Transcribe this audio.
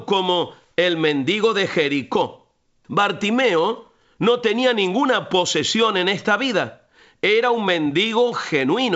como el mendigo de Jericó. Bartimeo no tenía ninguna posesión en esta vida. Era un mendigo genuino,